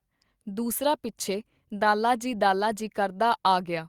ਦੂਸਰਾ ਪਿੱਛੇ ਦਾਲ਼ਾ ਜੀ ਦਾਲ਼ਾ ਜੀ ਕਰਦਾ ਆ ਗਿਆ.